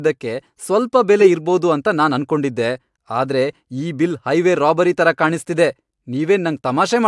ಮಾಡಿದ್ದಕ್ಕೆ ಸ್ವಲ್ಪ ಬೆಲೆ ಇರ್ಬೋದು ಅಂತ ನಾನ್ ಅನ್ಕೊಂಡಿದ್ದೆ, ಆದ್ರೆ ಈ ಬಿಲ್ ಹೈವೇ ರಾಬರಿ ತರ ಕಾಣಿಸ್ತಿದೆ! ನೀವೇನ್ ನಂಗ್ ತಮಾಷೆ